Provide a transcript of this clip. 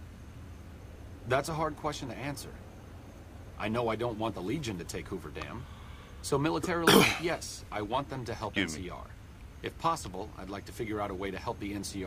That's a hard question to answer. I know I don't want the Legion to take Hoover Dam. So militarily, yes, I want them to help Excuse NCR. Me. If possible, I'd like to figure out a way to help the NCR